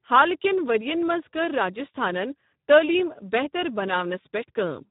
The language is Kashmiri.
حال کٮ۪ن ورٮ۪ن منٛز کٔر راجستھانن تعلیم بہتر بنانس پٮ۪ٹھ کٲم۔